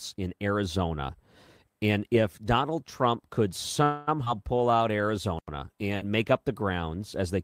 in Arizona. And if Donald Trump could somehow pull out Arizona and make up the grounds as they